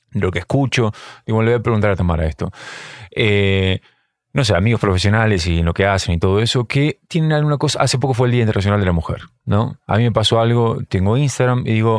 de lo que escucho, digo, le voy a preguntar a Tamara esto. Eh, no sé, amigos profesionales y lo que hacen y todo eso, que tienen alguna cosa, hace poco fue el Día Internacional de la Mujer, ¿no? A mí me pasó algo, tengo Instagram y digo,